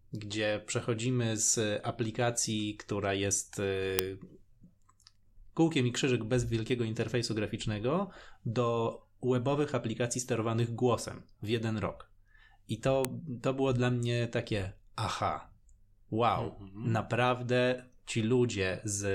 gdzie przechodzimy z aplikacji, która jest e, kółkiem i krzyżyk bez wielkiego interfejsu graficznego do webowych aplikacji sterowanych głosem w jeden rok. I to, to było dla mnie takie aha, wow, mhm. naprawdę ci ludzie z